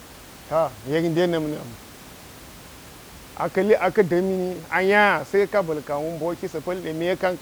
Ta yek nda na̱m na̱m a ka̱li a ka̱ da̱mi a nya sai kabulkanwu mboti sa̱ pa̱l ɗe mekan